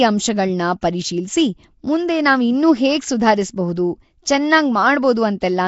ಅಂಕಿಅಂಶಗಳ್ನ ಪರಿಶೀಲ್ಸಿ ಮುಂದೆ ನಾವ್ ಇನ್ನೂ ಹೇಗ್‌ ಸುಧಾರಿಸ್ಬಹುದು, ಚೆನ್ನಾಗ್‌ ಮಾಡ್ಬೋದು ಅಂತೆಲ್ಲ